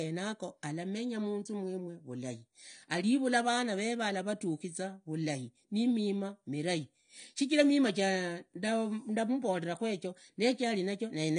alamenya munzu mwemwe vulai alivula vana vure alavatukhiza vulai nimima milai shichira mima nda mboraakhu yejo nee jalinajo na